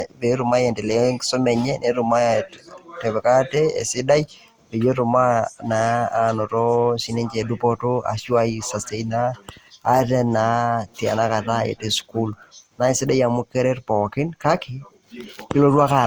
pee etum aiendelea enkisuma enye netum aatipik ate esidai, peyie etum aanoto dupoto ai sustain ate naa tanakata etii sukuul naa kesidai amu keret pookin kake ilotu ake